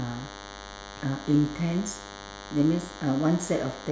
uh uh in tens that means one set of